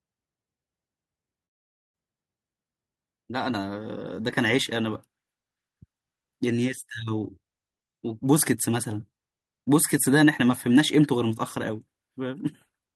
لا انا ده كان عيش انا بقى انيستا و- وبوسكيتس مثلا بوسكيتس ده ان احنا ما فهمناش قيمته غير متاخر قوي فاهم؟